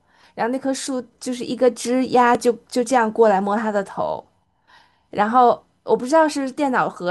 然后那棵树就是一个枝丫就就这样过来摸他的头，然后我不知道是电脑合